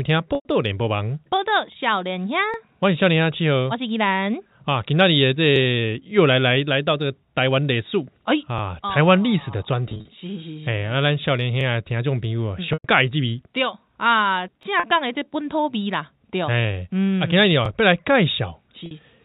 听《波道连播榜》，波道小连香，欢迎小连香，七候，我是依兰啊，今天你这又来来来到这个台湾历史，哎啊，台湾历史的专题，是是是，哎，阿兰小连香听下这种评语啊，上盖一谜，对啊，正讲的这本土味啦，对，哎，啊，今天你哦，被来介绍，是